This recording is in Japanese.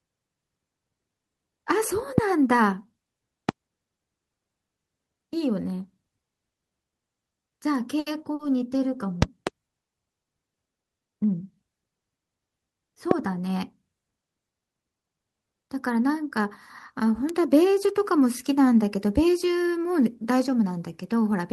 あ、そうなんだ。いいよね。じゃあ傾向似てるかも。うん。そうだね。だからなんか、あ、本当はベージュとかも好きなんだけど、ベージュも大丈夫なんだけど、ほら、